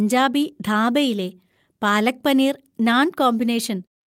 പഞ്ചാബി ധാബയിലെ പാലക് പനീര്‍ നാന്‍ കോമ്പിനേഷൻ